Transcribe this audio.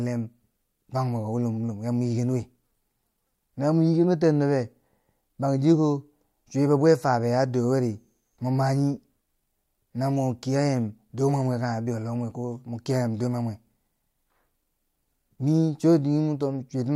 lem bang mweko wulom wulom yaa mo yiiken wi no mo yiiken biten nobe, bana chiyeko cwibo bwe fabe a doo wiri, mwa ma nyii? namo kiyayem dume mwe kangha bibeiyo loh mwe, ko mo kiyayem dume mweu, mi cho dike mi to mi cwiti